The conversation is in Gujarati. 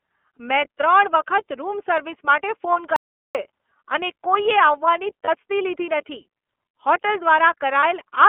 મેં ત્રણ વખત રૂમ સર્વિસ માટે ફોન છે, અને કોઈએ આવવાની તસ્દી લીધી નથી! હોટેલ દ્વારા કરાયેલ આ